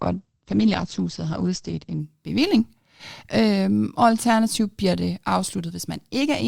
og familieretshuset har udstedt en bevilling, øh, og alternativt bliver det afsluttet, hvis man ikke er